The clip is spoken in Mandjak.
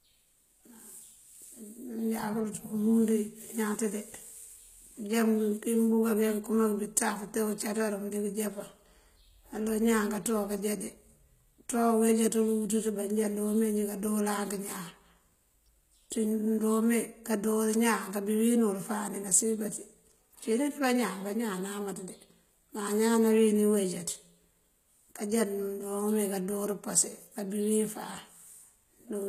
Manjá kul ţí umundu wí añaţ de pëjá kí mëmbuka bí akëma këţaf te wucaţaru mëndiŋ këjá paŋ. Naloŋ ñaan kaţoo kajá de kaţuwa awu wejaţul wuţëţë bá njá ndoo mee njí kadoo ank ñaan. Ţí ndoon mee kadoor ñaan kabí wín wul fáan dí nasiyen baţí. Cí buţ bañaan, bañaan ñamaţ de má ñaan nawín wí uwejat kajá ndoon mee kadoor pase kabí wín fáan dí